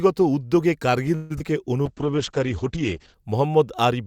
উদ্যোগে কার্গিল থেকে অনুপ্রবেশকারী হঠিয়ে মহম্মদ আরিফ